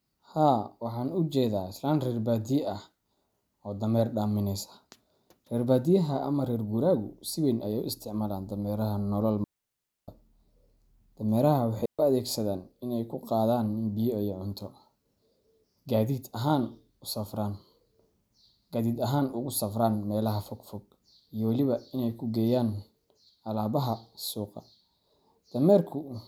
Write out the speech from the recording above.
Haa waxan jedaa islan rer badiyo ah oo damer daminesa. Reer badiyaha ama reer guuraagu si weyn ayay u isticmaalaan dameeraha nolol Dameeraha waxay adeegsadaan in ay ku qaadaan biyo iyo cunto, gaadiid ahaan ugu safraan meelaha fogfog, iyo weliba in ay ku geeyaan alaabaha suuqa. Dameerku